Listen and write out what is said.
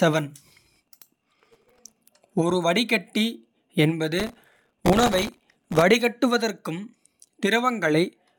வடிகட்டி என்பது உணவை வடிகட்டுவதற்கும். திரவங்களை